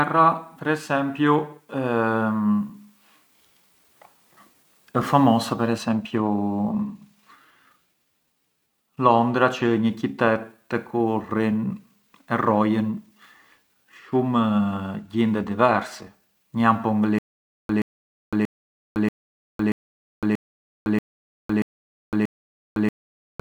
Inghilterra per esempiu, ë famosa per esempiu Londra çë ë një qytet te ku rrinë, rrojën shumë gjinde diversi, ngë jan po nglisëra,